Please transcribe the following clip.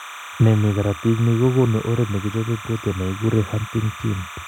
Ne mi karotiik ni kokonu oret ne kichope protein ne kikure huntingtin.